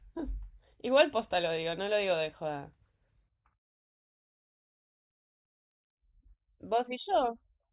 Igual posta lo digo, no lo digo de joda. Vos y yo.